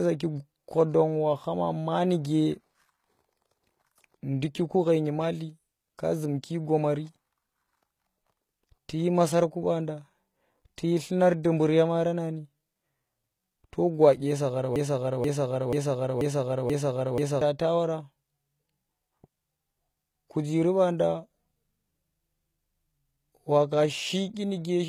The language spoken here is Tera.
saki kwadon wa kha ma ma ndukiku ghai nyematli ka zumki gomari ti yi maasar ku baanda tu shi dlunar dubur ya marana ni to gwa dye sakhar shata wara kujiri baanda waka shi dyi nu ge